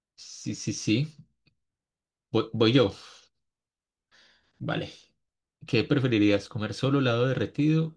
Sí, sí, sí. Voy, voy yo. Vale. ¿Qué preferirías, comer solo helado derretido